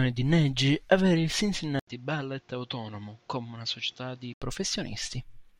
di Nagy avere il Cincinnati Ballet autonomo, come una società di professionisti.